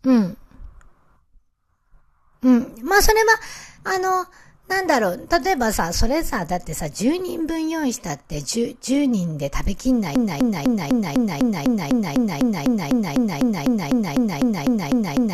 うん。うん。まあ、それは、あの、なんだろう。例えばさ、それさ、だってさ、10人分用意したって10、人で食べきんない